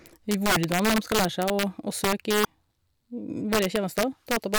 i hvordan dem skal lære seg å å søke våre tjenester, databaser